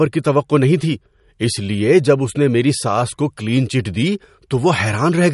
کی توقع نہیں تھی، اس لیے جب اس نے میری ساس کو کلین چٹ دی تو وہ حیران رہ